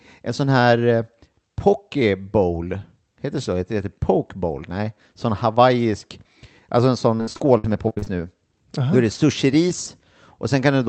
en sån här poke bowl. Heter det så? Heter det heter poke bowl? Nej, sån hawaiisk, alltså en sån skål som är poppis nu. Aha. Då är det sushiris och sen kan det